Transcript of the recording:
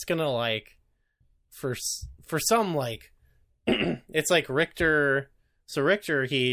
gonna like for for some like it's like Richter. So Richter, he,